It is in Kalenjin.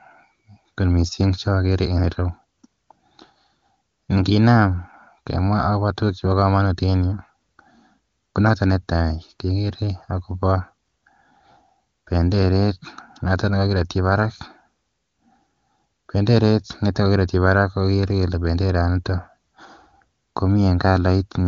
kot missing' che akere en ere yu. Nginam kemwa akopa tuguk chepa kamanut en yu ko notok ne tai kekere akopa penderet notok ne kakiratchi parak. Penderet nitok kakiratchi parak kekere kele penderaniton ko mi eng' kalaitnyin